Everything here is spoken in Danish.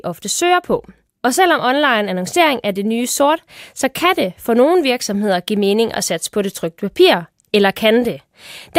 ofte søger på. Og selvom online annoncering er det nye sort, så kan det for nogle virksomheder give mening at satse på det trygte papir. Eller kan det?